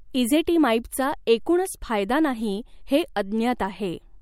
इझेटिमाइबचा एकूणच फायदा नाही हे अज्ञात आहे.